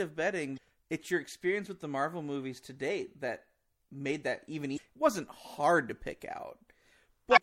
of betting it's your experience with the Marvel movies to date that made that even It wasn't hard to pick out. But